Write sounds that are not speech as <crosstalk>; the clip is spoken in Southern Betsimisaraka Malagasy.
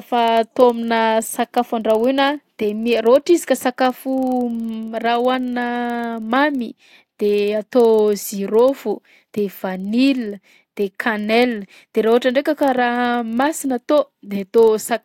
fatao aminà sakafo andrahoina de mi- raha ohatra izy ka sakafo <hesitation> raha hoanina mamy de atao zirôfo de vanila de cannelle; de raha ohatra ndraika ka raha masina atao de atao